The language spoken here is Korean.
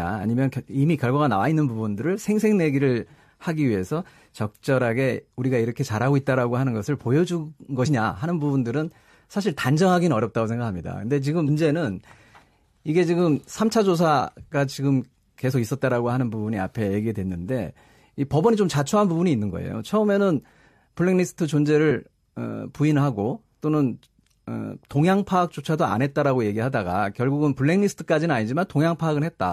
아니면 이미 결과가 나와 있는 부분들을 생색내기를 하기 위해서 적절하게 우리가 이렇게 잘하고 있다라고 하는 것을 보여준 것이냐 하는 부분들은 사실 단정하기는 어렵다고 생각합니다. 근데 지금 문제는 이게 지금 3차 조사가 지금 계속 있었다라고 하는 부분이 앞에 얘기됐는데 이 법원이 좀 자초한 부분이 있는 거예요. 처음에는 블랙리스트 존재를 어, 부인하고 또는 어, 동향 파악조차도 안 했다라고 얘기하다가 결국은 블랙리스트까지는 아니지만 동향 파악은 했다.